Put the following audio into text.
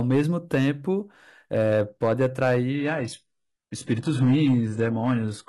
mesmo tempo eh, pode atrair ah, es- espíritos ruins, demônios,